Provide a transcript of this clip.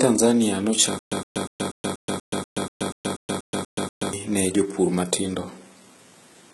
Tanzania nochako ne jopur matindo.